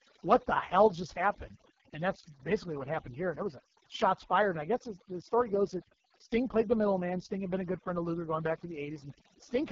what the hell just happened? And that's basically what happened here. And it was a shots fired. And I guess the story goes that Sting played the middleman. Sting had been a good friend of Luger going back to the 80s, and Sting